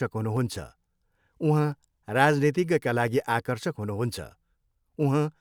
हुनुहुन्छ, उहाँ राजनीतिज्ञका लागि आकर्षक हुनुहुन्छ, उहाँ